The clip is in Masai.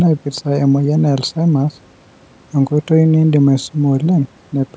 naipirta emoyian e Alzheimers ongoitoi nindim aisuma oleng naipirta